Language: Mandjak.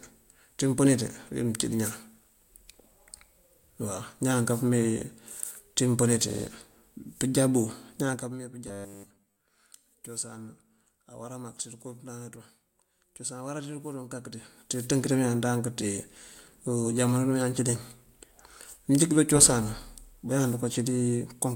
ţí wí mëncíiţ ñaan waw. Ñaan kapëme ţím mpëni ţí, pëjá bibú ñaan kapëme pëjábiwul. Cosan awará mak ţí ţëko ţëmënţánanatuŋ. Cosan awaá ţí ţëko ţoo kak dí ţí daţënk ţink bañaan ndank ţí jamano dí bañaan cídink. Mëncí këdo cosanú bañaan cí dí